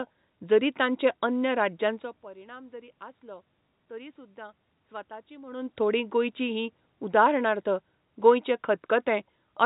जरी तांचे अन्य राज्यांचो परिणाम जरी आसलो तरी सुद्दां स्वताची म्हणून थोडीं गोंयचीं ही उदाहरणार्थ गोंयचें खतखतें